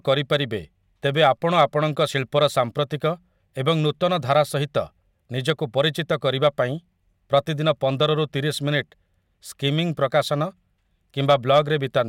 କରିପାରିବେ, ତେବେ ଆପଣ ଆପଣଙ୍କ ଶିଳ୍ପର ସାମ୍ପ୍ରତିକ ଏବଂ ନୂତନ ଧାରା ସହିତ ନିଜକୁ ପରିଚିତ କରିବା ପାଇଁ ପ୍ରତିଦିନ ପନ୍ଦର ରୁ ତିରିଶି ମିନିଟ୍ ସ୍କିମିଂ ପ୍ରକାଶନ କିମ୍ବା ବ୍ଲଗ୍‌ ରେ ବିତାନ୍ତୁ